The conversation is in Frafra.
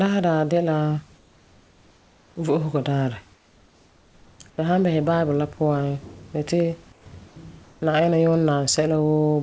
Alaseredaarɛ de la vo'osego daarɛ. Tu san bisa bible la puan, ba yeti Na'ayinɛ yuum maalɛ sɛla woo